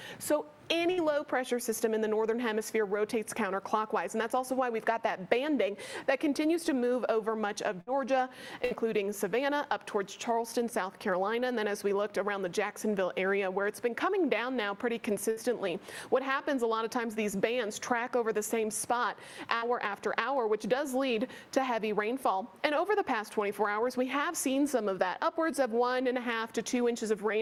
So any low pressure system in the northern hemisphere rotates counterclockwise. And that's also why we've got that banding that continues to move over much of Georgia, including Savannah up towards Charleston, South Carolina. And then as we looked around the Jacksonville area where it's been coming down now pretty consistently. What happens a lot of times these bands track over the same spot hour after hour, which does lead to heavy rainfall. And over the past 24 hours, we have seen some of that upwards of one one and a half to two inches of rain